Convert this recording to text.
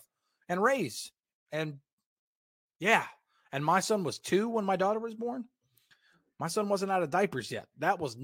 and raise and yeah and my son was two when my daughter was born, my son wasn't out of diapers yet. That was